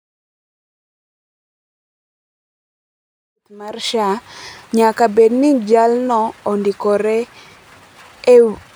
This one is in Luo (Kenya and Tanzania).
opogore kanyo kochiw koda okumba mar thieth mar SHA, nyaka bedni jalno ondikore e